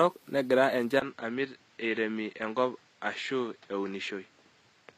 negira enchan amit eiremi enkop ashu eunishoi.